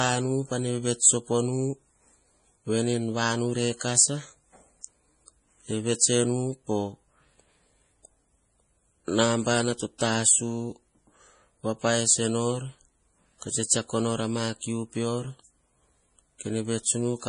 vanu panene vets soponu vanu rekasa pe vets enu po nabana to tasu yapaesenor ka tsitsako nor ama kiu peor. kene vets nu ka